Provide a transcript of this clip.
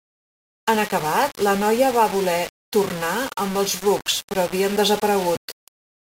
En acabat, la noia va voler tornar amb els rucs però havien desaparegut.